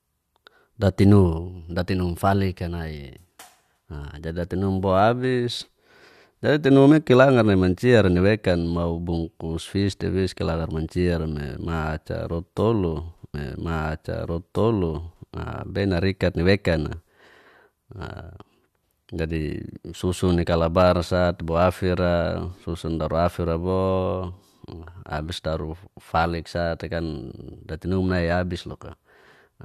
Datinu, datinungfali kanai dadatinung bo abis, jadi datinung'i kilangar nai manciara nai wekan mau bungkus fistewis kelalar manciara nai ma'ca roti tolu benarikatni wekan. Jadi susun kalabarsat buafir'a susun daroafir'a bo abis taru faliksa te kan datinum nai abis loka